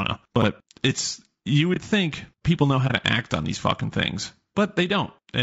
don't know. But it's you would think people know how to act on these fucking things, but they don't